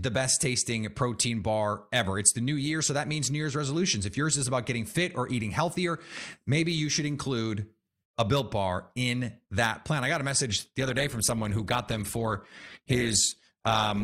the best tasting protein bar ever. It's the new year, so that means New Year's resolutions. If yours is about getting fit or eating healthier, maybe you should include a built bar in that plan. I got a message the other day from someone who got them for his um,